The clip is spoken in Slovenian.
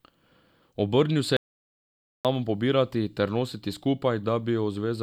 Obrnil se slamo pobirati ter nositi skupaj, da bi jo zvezal